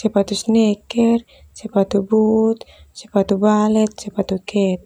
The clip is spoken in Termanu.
Sepatu sneaker, sepatu boots, sepatu ballet, sepatu kets.